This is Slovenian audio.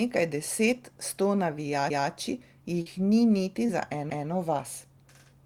nekaj deset, sto navijači jih ni niti za eno vas.